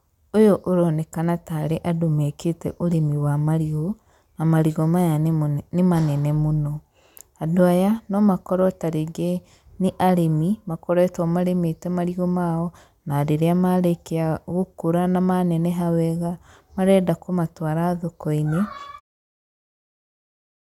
Ũyũ ũronekana taarĩ andũ mekite ũrĩmi wa marigũ, na marigũ maya nĩ manene mũno. Andũ aya no makorwo ta rĩngĩ nĩ arĩmi makoretwo marĩmĩte marigũ mao, na rĩrĩa marĩkia gũkũra na maneneha wega marenda kũmatwara thoko-inĩ na nĩ getha makorwo magithiĩ